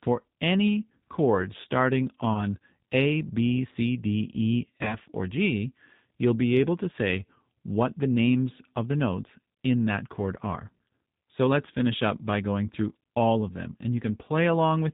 for any chord starting on A, B, C, D, E, F, or G, you'll be able to say what the names of the notes in that chord are. So let's finish up by going through all of them. And you can play along with